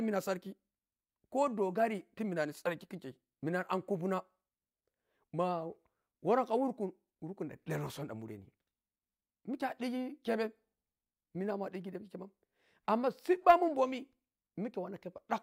mina sarki ko dogari yiminaru sarki khikhe minani an khùmpena ma worokha wurkun wurkun ďan ďalirosoni ďan mureni mikhe a dhiji kheƀe minamùn a dhigi lheƀe kheƀe amma sirƀƀamun bomi malha wanna ḱepoodhaḱhalani